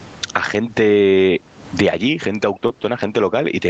a gente de allí, gente autóctona, gente local, y